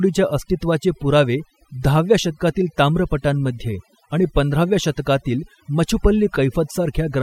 अस्तित्वाचे पुरावे दहाव्या शतकातील ताम्रपटांमध्ये, आणि पंधराव्या शतकातील मछुपल्ली कैफतसारख्या